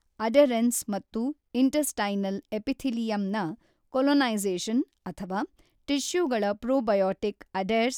adherence ಮತ್ತು intestinal epithelium ನ colonisation ಅಥವಾ ಟಿಶ್ಯೂಗಳ ಪ್ರೋಬಯಾಟಿಕ್ ಅಡೇರ್ಸ್